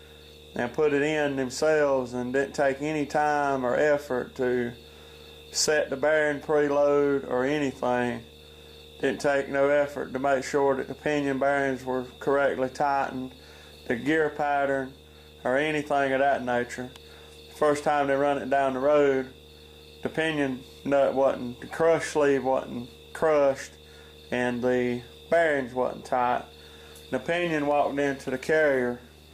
and put it in themselves and didn't take any time or effort to set the bearing preload or anything. Didn't take no effort to make sure that the pinion bearings were correctly tightened, the gear pattern, or anything of that nature. First time they run it down the road, the pinion nut wasn't, the crush sleeve wasn't crushed and the bearings wasn't tight. The pinion walked into the carrier.